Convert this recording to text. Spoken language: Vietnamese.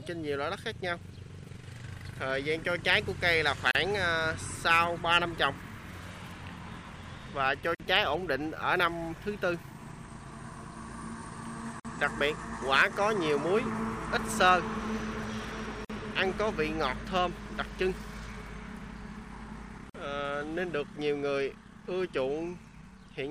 trên nhiều loại đất khác nhau thời gian cho trái của cây là khoảng ờ, sau 3 năm trồng và cho trái ổn định ở năm thứ tư đặc biệt quả có nhiều muối ít sơ ăn có vị ngọt thơm đặc trưng à, nên được nhiều người ưa chuộng hiện